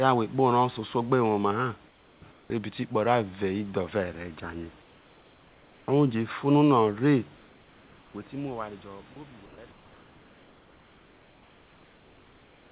ha whekpoho orroo ososuo̱ o gbe woma ha whe̱ bikpoho oro avive idhove e̱ re̱ jarie oye u je̱ fono no̱re wheti mu oware jo̱ kpobi ho̱ whe̱re̱ dina rri rie̱ mu ziezi